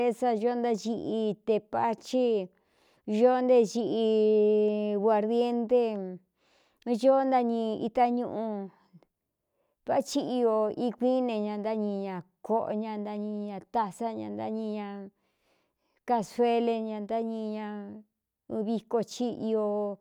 ño ntáiꞌi tepachi ñoó nté xiꞌi guārdiente ñoó náñi itá ñuꞌu vá chi iō ikui ine ña ntáñi ña koꞌo ñá ntáñi ña tasá ña ntáñi ña casuele ña ntáñi ña viko ci o